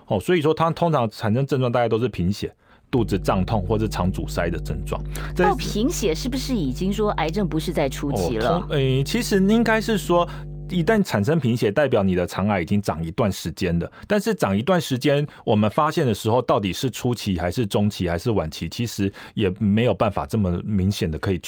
哦，所以说它通常产生症状，大家都是贫血、肚子胀痛或者肠阻塞的症状。到贫血是不是已经说癌症不是在初期了？诶，其实应该是说。一旦产生贫血，代表你的肠癌已经长一段时间了。但是长一段时间，我们发现的时候到底是初期还是中期还是晚期，其实也没有办法这么明显的可以